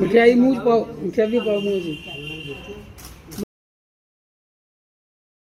मिठाई मुंह पाओ मिठाई भी पाओ मुंह